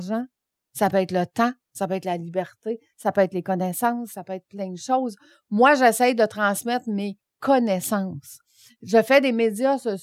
l'argent. Ça peut être le temps, ça peut être la liberté, ça peut être les connaissances, ça peut être plein de choses. Moi, j'essaie de transmettre mes connaissances. Je fais des médias sociaux,